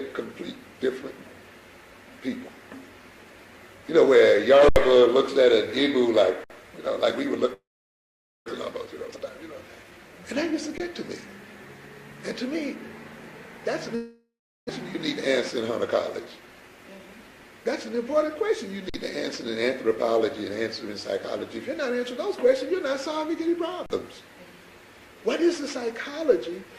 complete different people? You know, where Yoruba looks at an Igbo like, you know, like we would look person almost, you know, sometimes, you know. And that used to get to me. And to me, that's an question you need to answer in Hunter College. That's an important question you need to answer in anthropology and answer in psychology. If you're not answering those questions, you're not solving any problems. is the psychology